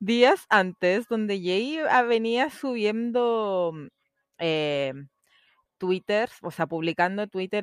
días antes, donde Jay venía subiendo mm, eh, Twitter, o sea, publicando Twitter